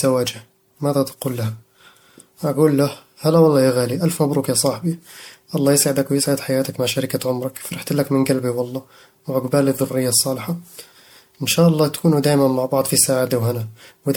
بزواجه. ماذا تقول له؟ أقول له: "هلا والله يا غالي، ألف مبروك يا صاحبي الله يسعدك ويسعد حياتك مع شريكة عمرك. فرحت لك من قلبي والله، وعقبال الذرية الصالحة إن شاء الله تكونوا دايمًا مع بعض في سعادة وهنا، وإذا